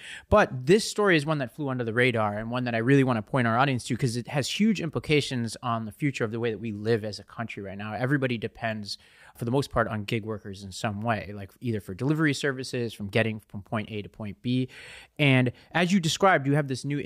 But this story is one that flew under the radar and one that I really want to point our audience to because it has huge implications on the future of the way that we live as a country right now. Everybody depends for the most part on gig workers in some way, like either for delivery services, from getting from point A to point B. And as you described, you have this new